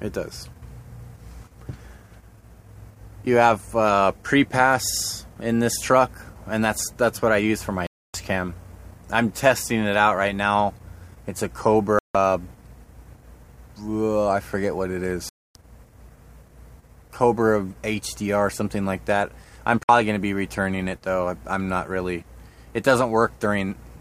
it does. You have uh, pre-pass in this truck and that's that's what I use for my cam. I'm testing it out right now. It's a Cobra. Uh, I forget what it is. Cobra HDR, something like that. I'm probably going to be returning it though. I, am not really. It doesn't work during